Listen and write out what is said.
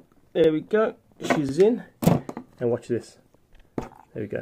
There we go. She's in. And watch this. There we go.